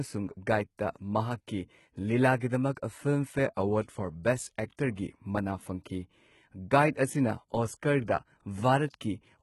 ꯑꯃꯁꯨꯡ ꯒꯥꯏꯗꯇ ꯃꯍꯥꯛꯀꯤ ꯂꯤꯂꯥꯒꯤꯗꯃꯛ ꯐꯤꯜꯝꯐꯦꯌꯔ ꯑꯦꯋꯥꯔꯗ ꯐꯣꯔ ꯕꯦꯁꯠ ꯑꯦꯛꯇꯔꯒꯤ ꯃꯅꯥ ꯐꯪꯈꯤ, ꯒꯥꯢ꯭ꯗ ꯑꯁꯤꯅ ꯑꯣꯁꯀꯥꯔꯗ ꯚꯥꯔꯠꯀꯤ